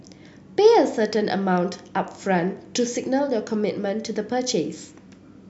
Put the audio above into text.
pay a certain amount upfront to signal your commitment to the purchase